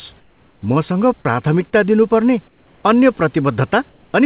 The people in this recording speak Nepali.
मसँग प्राथमिकता दिनुपर्ने अन्य प्रतिबद्धता अनि